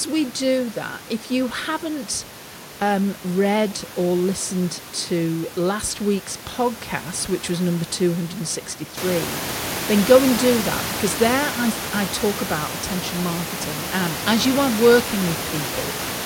we do that if you haven't um, read or listened to last week's podcast, which was number 263, then go and do that because there I, I talk about attention marketing. And as you are working with people,